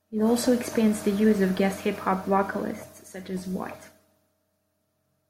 It also expands the use of guest hip-hop vocalists such as What?